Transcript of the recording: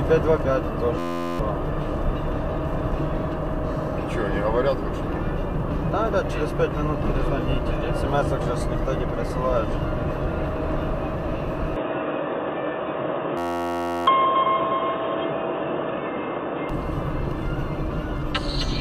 И 525 тоже дешево. И Ничего, не говорят лучше? Да, да, через 5 минут перезвоните. смс сейчас никто не присылает.